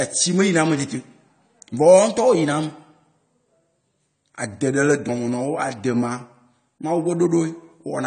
etsi me yina eme tetio. Vɔa wóa wó ŋutɔ wó yina eme. Ade ɖe le dɔme na wó. Ade má, Mawu be ɖoɖo yee, ewɔ na